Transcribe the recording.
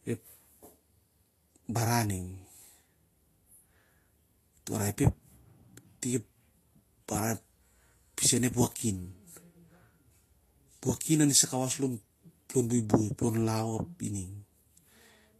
Ep baran ning, dit warai peh ep risen ep wakin. Ep wakin a disai kawas an lon buibui an long lau.